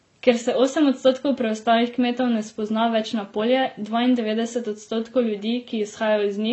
Ker se osem odstotkov preostalih kmetov ne spozna več na polje, dvaindevetdeset odstotkov ljudi, ki izhajajo iz